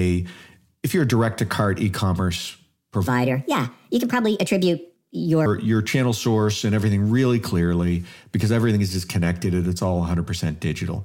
if you're a direct to cart e-commerce provider, yeah, you can probably attribute your your channel source and everything really clearly because everything is just connected and it's all 100% digital.